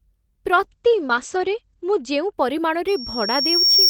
ପ୍ରତି ମାସରେ ମୁଁ ଯେଉଁ ପରିମାଣରେ ଭଡ଼ା ଦେଉଛି